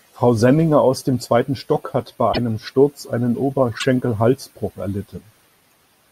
Frau Senninger aus dem zweiten Stock hat bei einem Sturz einen Oberschenkelhalsbruch erlitten.